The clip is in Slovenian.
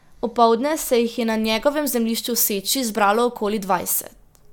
Opoldne se jih je na njegovem zemljišču v Seči zbralo okoli dvajset.